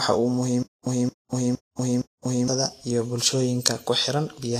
waxa uu muhiimad iyo bulshooyinka ku xeeran biyaha.